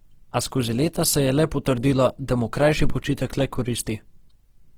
A skozi leta se je le potrdilo, da mu krajši počitek le koristi.